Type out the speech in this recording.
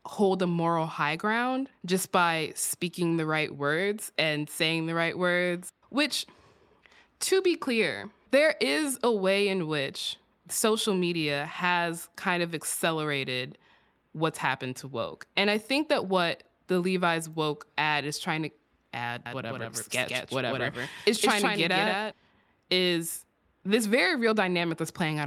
hold a moral high ground just by speaking the right words and saying the right words, which, to be clear, there is a way in which social media has kind of accelerated what's happened to woke. And I think that what the Levi's woke ad is trying to ad, whatever, sketch, whatever, is trying to get at is this very real dynamic that's playing out